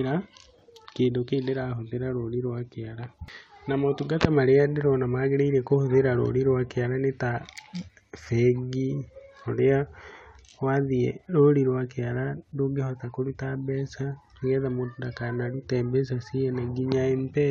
kĩndũ kĩu ndĩrahũthĩra rũri rwa kĩara. Na motungata marĩa ndĩrona magĩrĩire kũhũthĩra rũri rwa kĩara nĩ ta bengi, ũrĩa wathiĩ rũri rwa kĩara ndũngĩhota kũruta mbeca, nĩ getha mũndũ ndakanarute mbeca ciene nginya M-Pesa.